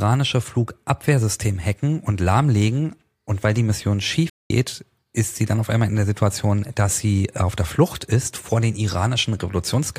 iranische Flugabwehrsystem hacken und lahmlegen. Und weil die Mission schief geht, ist sie dann auf einmal in der Situation, dass sie auf der Flucht ist vor den iranischen Revolutionsgarden.